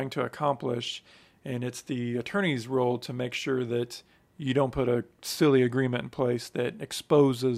to accomplish. And it's the attorney's role to make sure that you don't put a silly agreement in place that exposes